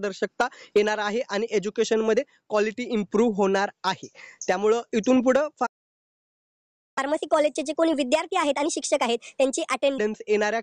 पारदर्शकता येणार आहे आणि एज्युकेशनमध्ये क्वालिटी इम्प्रूव्ह होणार आहे त्यामुळं इथून पुढं फार्मसी कॉलेजचे जे कोणी विद्यार्थी आहेत आणि शिक्षक आहेत त्यांची अटेंडन्स येणाऱ्या